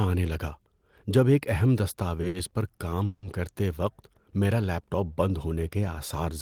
آنے لگا جب ایک اہم دستاویز پر کام کرتے وقت میرا لیپ ٹاپ بند ہونے کے آثار